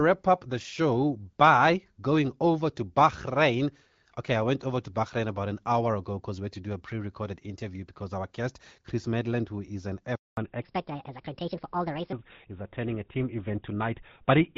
wrap up the show by going over to Bahrain. Okay, I went over to Bahrain about an hour ago because we had to do a pre recorded interview because our guest, Chris Medland, who is an F1 expert, uh, has accreditation for all the races, is attending a team event tonight. But he